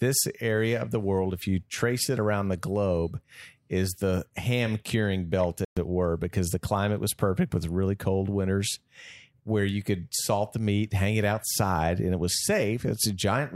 this area of the world, if you trace it around the globe, is the ham curing belt, it were, because the climate was perfect with really cold winters where you could salt the meat, hang it outside, and it was safe. It's a giant